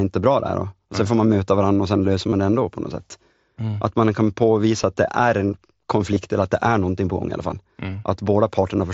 inte bra där. Och sen mm. får man möta varandra och sen löser man det ändå på något sätt. Mm. Att man kan påvisa att det är en konflikt eller att det är någonting på gång i alla fall. Mm. Att båda parterna har